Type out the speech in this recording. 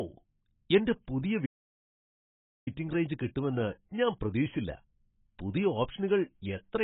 എന്റെ പുതിയ fitting range കിട്ടുമെന്ന് ഞാൻ പ്രതീക്ഷിച്ചില്ല പുതിയ ഓപ്ഷനുകൾ എത്രയാണ്!